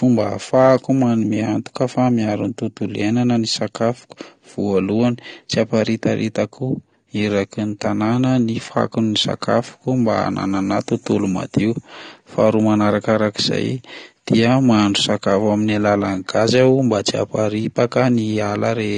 fomba hahafahako manome antoka fa miaro ny tontolo iainana ny sakafoko: voalohany, tsy aparitaritako eraky ny tanàna ny fakon'ny sakafoko mba hananana tontolo madio; faharoa manarakarak'izay dia mahandro sakafo amin'ny alalan'ny gazy aho mba tsy hampariparaka ny ala